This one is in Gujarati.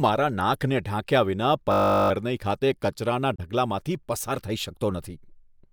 મારા નાકને ઢાંક્યા વિના પલ્લીકરનઈ ખાતે કચરાના ઢગલામાંથી પસાર થઈ શકતો નથી.